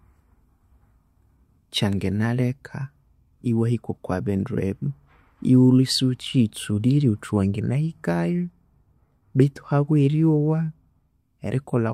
ekyanginalheka ewahika kea bindu ebya ghulhwe isighukighitsulhirye ghuthi wanganahikayo beithu habwe eryowa, erikolha